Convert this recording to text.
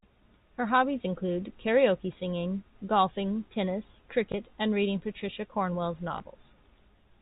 Her hobbies include: karaoke singing, golfing, tennis, cricket, and reading Patricia Cornwell's novels.